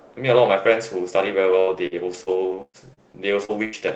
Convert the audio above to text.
I mean a lot of my friends who study very well they also they also wish that